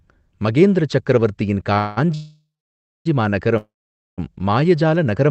மகேந்திர சக்கரவர்த்தியின் காஞ்சி மாநகரம் மாய ஜால